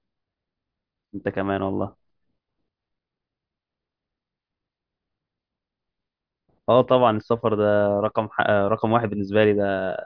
انت كمان والله اه طبعا السفر ده رقم ح... آه، رقم واحد بالنسبه لي ده